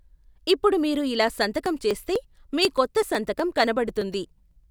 ఇప్పుడు మీరు ఇలా సంతకం చేస్తే మీ కొత్త సంతకం కనబడుతుంది.